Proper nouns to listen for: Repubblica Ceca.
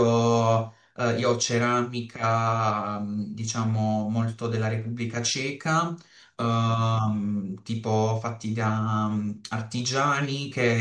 esempio eh, io ho ceramica, mm, diciamo, molto della Repubblica Ceca, ehm, tipo fatti da mm, artigiani che